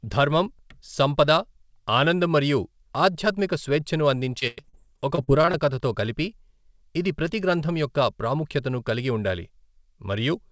ధర్మం, సంపద, ఆనందం మరియు ఆధ్యాత్మిక స్వేచ్ఛను అందించే ఒక పురాణ కథతో కలిపి, ఇది ప్రతి గ్రంథం యొక్క ప్రాముఖ్యతను కలిగి ఉండాలి మరియు